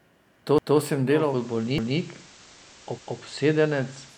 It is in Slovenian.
To sem delal kot bolnik, obsedenec,